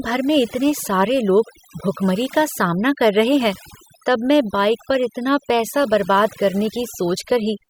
भर में इतने सारे लोग भूखमरी का सामना कर रहे हैं तब मैं बाइक पर इतना पैसा बर्बाद करने की सोचकर ही